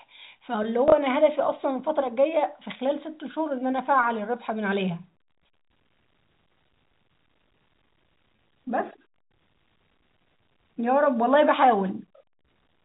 فاللي هو انا هدفي اصلا الفترة الجاية في خلال ست شهور ان انا افعل الربح من عليها بس يا رب والله بحاول